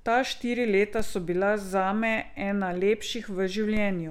Ta štiri leta so bila zame ena lepših v življenju.